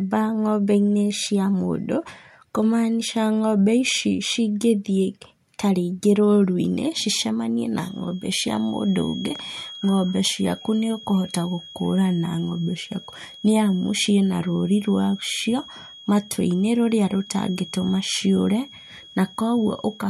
ng'ombe-inĩ cia mũndũ, kũ maanisha ng'ombe ici cingĩthiĩ ta rĩngĩ rũru-inĩ, cicemanie na ng'ombe cia mũndũ ũngĩ, ng'ombe ciaku nĩũkũhota gũkũrana ng'ombe ciaku, nĩamu ciĩna rũri rwacio matũ-inĩ rũrĩa rũtangĩtũma ciũre, na kogwo